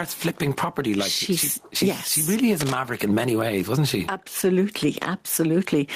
starts flipping property. Like she's, she's, yes. she really is a maverick in many ways, wasn't she? Absolutely, absolutely.